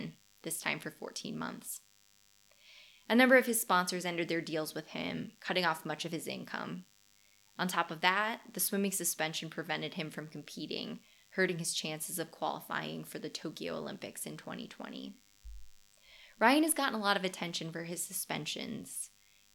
this time for 14 months. A number of his sponsors ended their deals with him, cutting off much of his income. On top of that, the swimming suspension prevented him from competing, hurting his chances of qualifying for the Tokyo Olympics in 2020. Ryan has gotten a lot of attention for his suspensions